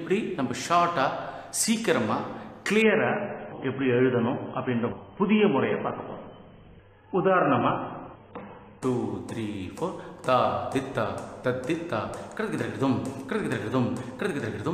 எப்படி நம்ம ஷார்ட்டாக சீக்கிரமாக கிளியராக எப்படி எழுதணும் அப்படின்ற புதிய முறையை பார்க்க போகிறோம் உதாரணமாக டூ த்ரீ ஃபோர் தா தித்தா தத்தித்தா கிடக்கிதற்கிதும் கிடக்கிதற்கிதும் கிடக்கிதற்கிதும்